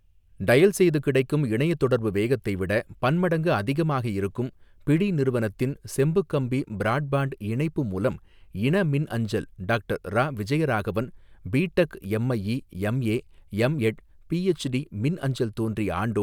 dial செய்து கிடைக்கும் இணைய தொடர்பு வேகத்தைவிட பன்மடங்கு அதிகமாக இருக்கும் பிடி நிறுவனத்தின் செம்பு கம்பி ப்ராட்பாண்ட் இணைப்பு மூலம் இன மின் அஞ்சல் doctor Iravijayaraghavan BTech MIE MA MEd PhD மின் அஞ்சல் தோன்றிய ஆண்டோடு